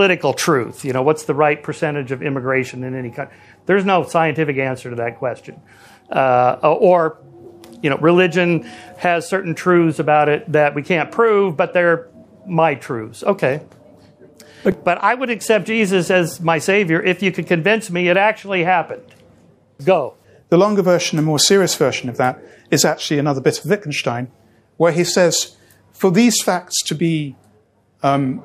political truth. You know, what's the right percentage of immigration in any country? There's no scientific answer to that question. Uh, uh, or, you know, religion has certain truths about it that we can't prove, but they're my truths. Okay. But, but I would accept Jesus as my Savior if you could convince me it actually happened. Go. The longer version, the more serious version of that, is actually another bit of Wittgenstein, where he says, for these facts to be um,